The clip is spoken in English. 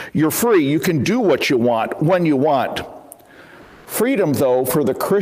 You're free, you can do what you want when you want. Freedom, though, for the